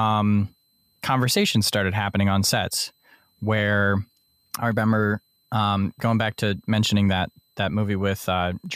um, conversations started happening on sets where I remember um, going back to mentioning that that movie with uh,